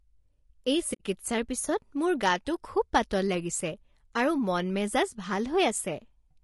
এই চিকিৎসাৰ পিছত মোৰ গাটো খুব পাতল লাগিছে আৰু মন মেজাজ ভাল হৈ আছে